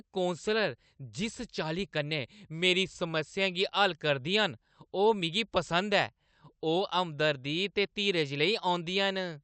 Counsellor जिस चाल्ली कन्नै मेरी समस्याएं गी हल करदियां न, ओह् मिगी पसंद ऐ। ओह् हमदर्दी ते धीरज लेई औंदियां न।